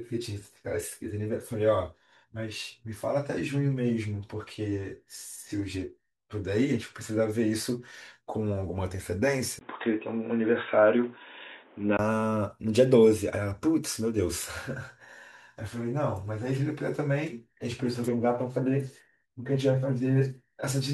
que tinha esse cara, esse aniversário. Eu Falei, ó, mas me fala até junho mesmo, porque se o G puder ir, a gente precisa ver isso com alguma antecedência, porque ele tem um aniversário na, no dia doze Aí ela, putz, meu Deus. Aí eu falei, não, mas aí se ele puder também, a gente precisa organizar para fazer o que a gente vai fazer, essa